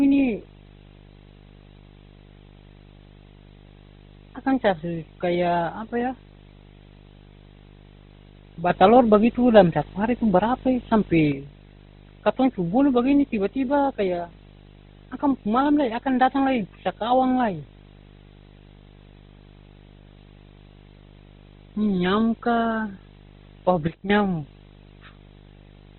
ini akang cari kaya apa ya, batalor bagitu dalam satu hari tu barapa e sampe katong su bunu bagini tiba-tiba kaya akang pung malam akang datang lai, sakawang lai. nyamu ka, pabrik nyamu.